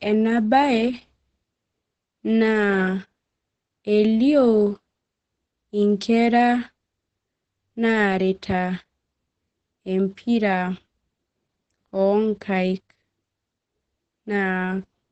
enabae na elio inkera narita empira onkaik na